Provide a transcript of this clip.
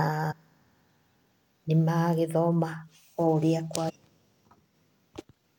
nĩ maragĩthoma ũrĩa